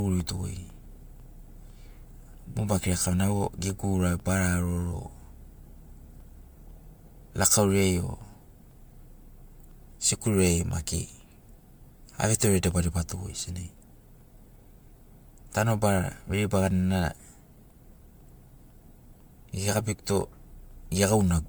aḡuriḡuritoḡoi mo bakira kavana au ḡeḡu ura bara haroro lakauriai sikuririai maki avetore debadebato senaḡi tanobara veriba ḡanina eḡabiguto eḡaunaguto